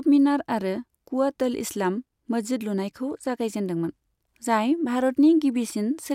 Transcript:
मीनार आरो कुवत अल इस्लाम मस्जिद लुनायखौ जागायजेन्दोंमोन, जाय भारतनि गिबिसिन